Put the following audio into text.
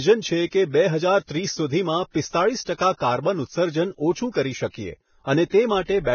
vision છે કે બે હજાર ત્રીસ સુધીમાં પિસ્તાલીસ ટકા કાર્બન ઉત્સર્જન ઓછું કરી શકીએ અને તે માટે